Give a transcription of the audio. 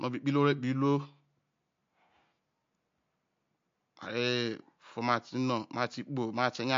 bikpoho iruore kpoho iruo are before ma teti nya before matetikpo ma te